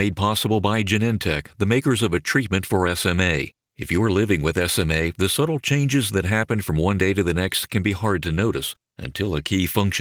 made possible by Genentech, the makers of a treatment for SMA. If you're living with SMA, the subtle changes that happen from one day to the next can be hard to notice until a key function